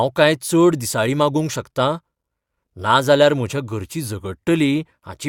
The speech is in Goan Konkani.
कांय चड दिसाळीं मागूंक शकता? नाजाल्यार म्हज्या घरचीं झगडटलीं हाची